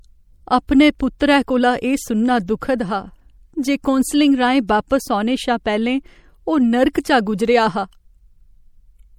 अपने पुत्तरै कोला एह् सुनना दुखद हा जे कौंसलिङ राहें बापस औने शा पैह्लें ओह् नर्क चा गुजरेआ हा।